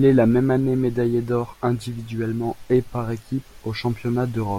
est la même année médaillée d'or individuellement et par équipe aux Championnats d'Europe.